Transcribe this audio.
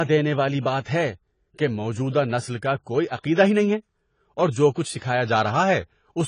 دینے والی بات ہے کہ موجودہ نسل کا کوئی عقیدہ ہی نہیں ہے اور جو کچھ سکھایا جا رہا ہے اس